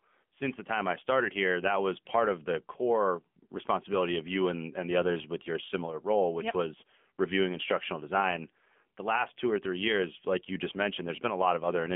since the time I started here, that was part of the core responsibility of you and, and the others with your similar role, which yep. was reviewing instructional design. The last two or three years, like you just mentioned, there's been a lot of other